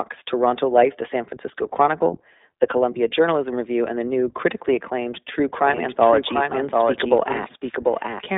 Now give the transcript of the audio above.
Toronto Life, the San Francisco Chronicle, the Columbia Journalism Review, and the new critically acclaimed true crime anthology, Unspeakable Acts.